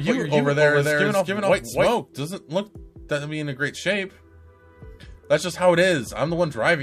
But your Ute over there is giving off white smoke. Doesn't look that be in a great shape. That's just how it is. I'm the one driving